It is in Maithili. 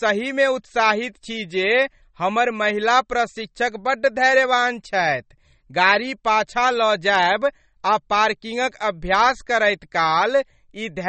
सहीमे उत्साहित छी जे हमर महिला प्रशिक्षक बड्ड धैर्यवान छथि, गाड़ी पाछाँ लऽ जायब आ पार्किंगक अभ्यास करैत काल ई